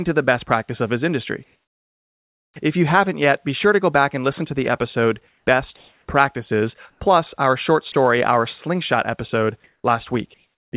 to the best practice of his industry. If you haven't yet, be sure to go back and listen to the episode Best Practices, plus our short story, our Slingshot episode last week